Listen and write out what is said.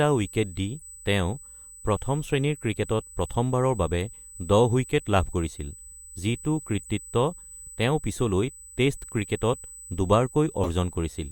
Wicket দি তেওঁ প্ৰথম শ্ৰেণীৰ ক্ৰিকেটত প্ৰথমবাৰৰ বাবে ১০ উইকেট লাভ কৰিছিল, যিটো কৃতিত্ব তেওঁ পিছলৈ টেষ্ট ক্ৰিকেটত দুবাৰকৈ অৰ্জন কৰিছিল।